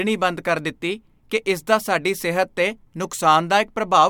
ਬੰਦ ਕਰ ਦਿੱਤੀ ਕਿ ਇਸ ਦਾ ਸਾਡੀ ਸਿਹਤ 'ਤੇ ਨੁਕਸਾਨਦਾਇਕ ਪ੍ਰਭਾਵ